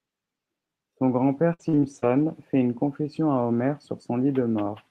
Grand-Père Simpson fait une confession à Homer sur son lit de mort.